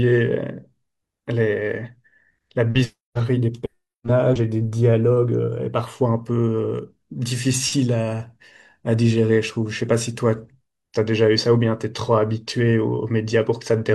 euh, les, la bizarrerie des personnages et des dialogues euh, est parfois un peu euh, difficile à, à digérer, je trouve. Je sais pas si toi, t'as déjà eu ça ou bien t'es trop habitué aux, aux médias pour que ça te